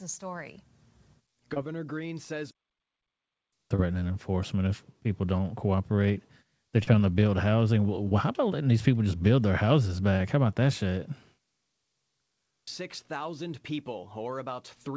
the story. Governor Green says threatening enforcement if people don't cooperate. They're trying to build housing. Well, how about letting these people just build their houses back? How about that shit? 6,000 people, or about